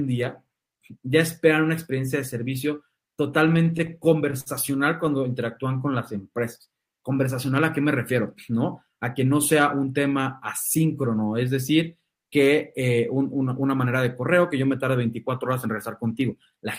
día ya esperan una experiencia de servicio totalmente conversacional cuando interactúan con las empresas. Conversacional a qué me refiero, ¿no? A que no sea un tema asíncrono, es decir, que eh, una, manera de correo que yo me tarde 24 horas en regresar contigo. La